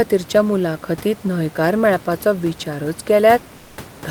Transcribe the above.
मुलाखतींत न्हयकार मेळपाचो विचारच केल्यार